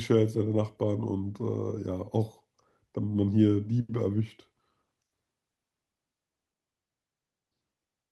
Sicherheit seiner Nachbarn und äh, ja, auch damit man hier Diebe erwischt.